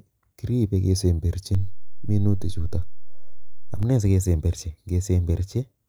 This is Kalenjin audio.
ko kiripei kesemberchin minutik chuto, amune sikesemberchi, kesemberchi